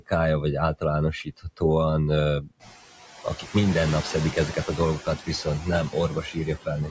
dinamikája, vagy általánosíthatóan akik minden nap szedik ezeket a dolgokat, viszont nem orvos írja fel